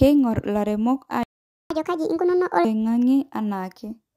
Keingor ilaremok ajo kaji ikununo oloingange anaake